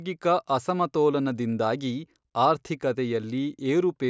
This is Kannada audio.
ಅಸಮತೋಲನದಿಂದಾಗಿ ಆರ್ಥಿಕತೆಯಲ್ಲಿ ಏರುಪೇರು